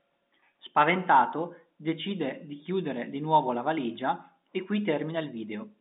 Spaventato, decide di chiudere di nuovo la valigia, e qui termina il video.